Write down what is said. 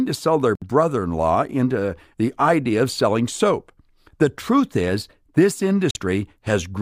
to sell their brother in law into the idea of selling soap. The truth is, this industry has